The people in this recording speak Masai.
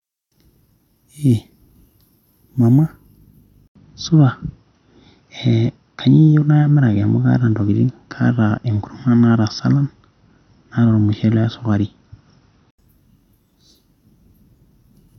Hi! mama supa! hee kainyioo iyieu naamiraki amu kaata ntokitin ,kaata enkurma naata salan ,naata ormushele we sukari ?.